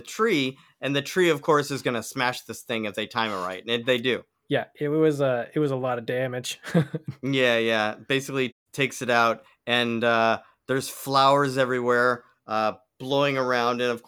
tree, and the tree, of course, is going to smash this thing if they time it right, and they do. Yeah, it was a uh, it was a lot of damage. yeah, yeah. Basically, takes it out, and uh, there's flowers everywhere, uh, blowing around, and of